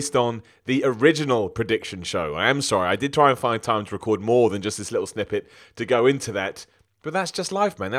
on the original prediction show. I am sorry, I did try and find time to record more than just this little snippet to go into that. But that's just life, man.